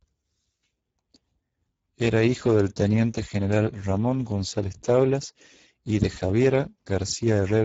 Era hijo del teniente general Ramón González-Tablas y de Javiera García-Herreros